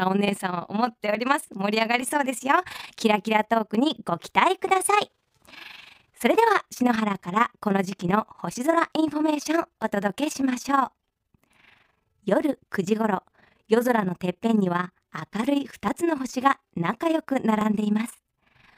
お姉さんは思っております。盛り上がりそうですよ。キラキラトークにご期待ください。それでは篠原からこの時期の星空インフォメーションお届けしましょう。夜9時頃、夜空のてっぺんには明るい2つの星が仲良く並んでいます。